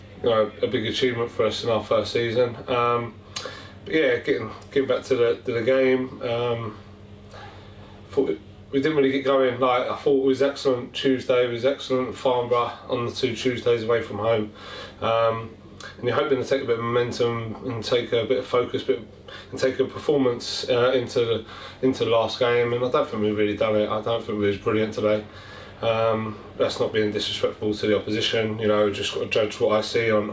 you know, a big achievement for us in our first season. Um, but yeah, getting getting back to the to the game. Um, thought it, we didn't really get going. Like I thought it was excellent. Tuesday It was excellent Farnborough on the two Tuesdays away from home. Um, and you're hoping to take a bit of momentum and take a bit of focus, bit and take a performance uh, into the into the last game. And I don't think we have really done it. I don't think we was brilliant today. Um, that's not being disrespectful to the opposition. You know, just got to judge what I see on,